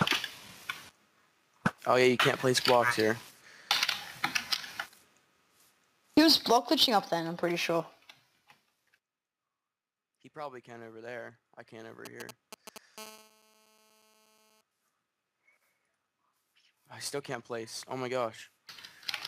Oh yeah, you can't place blocks here. He was block glitching up then, I'm pretty sure. He probably can over there. I can't over here. I still can't place. Oh my gosh.